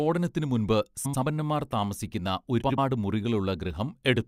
സ്ഫോടനത്തിനു മുൻപ് സമ്പന്നൻമാർ താമസിക്കുന്ന ഒരുപാട് മുറികളുള്ള ഗൃഹം എടുത്തു